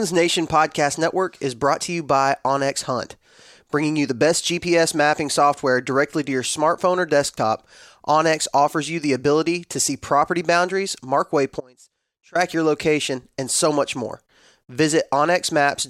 Nation Podcast Network is brought to you by onX Hunt, bringing you the best GPS mapping software directly to your smartphone or desktop. onX offers you the ability to see property boundaries, mark waypoints, track your location, and so much more. Visit onXmaps.com,